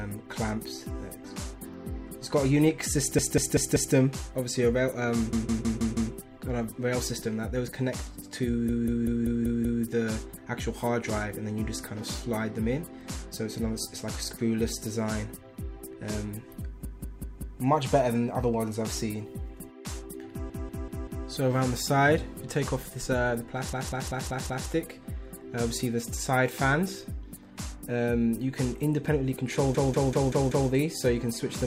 um, clamps. It's got a unique system, obviously a rail, kind um, of rail system that those connect to the actual hard drive and then you just kind of slide them in. So it's, another, it's like a screwless design. Um, much better than other ones I've seen. So around the side, you take off this uh, the plastic. Uh, we see the side fans. Um, you can independently control these, so you can switch them